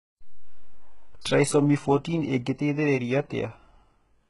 Trisomy 14 ĩngĩteithĩrĩrio atĩa?